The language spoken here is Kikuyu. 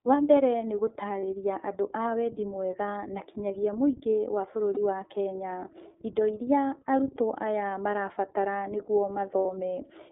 Wambere nĩgũtarĩria andũ a wendi mwega na nginyagia mũingĩ wa bũrũri wa Kenya indo ĩria arutwo marabatara nĩguo mathome.